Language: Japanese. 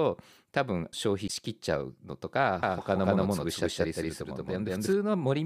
と多分消費しきっちゃうのとか他のものを潰しちゃったりすると思うんで普通の森